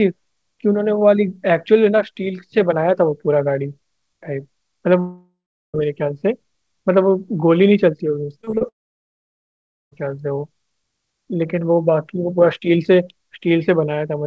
चीज कि उन्होंने वो वाली एक्चुअल ना स्टील से बनाया था वो पूरा गाड़ी टाइप मतलब मेरे ख्याल से मतलब वो गोली नहीं चलती होगी उससे मतलब ख्याल से वो लेकिन वो बाकी वो पूरा स्टील से स्टील से बनाया था